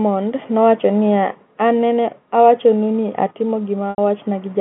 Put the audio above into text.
Redmond nowacho niya" an nene awachonuu ni atimo gima owachna gi